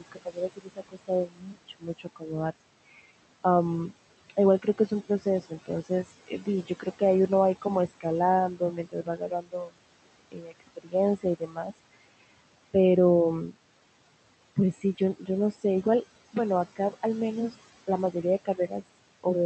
mis compañeros sí les ha costado mucho, mucho acomodarse. Am, igual creo que es un proceso, entonces, eh, di, yo creo que ahí uno va a ir como escalando mientras va agarrando eh, experiencia y demás. Pero, mm, pues sí, yo, yo no sé, igual, bueno, acá al menos la mayoría de carreras o de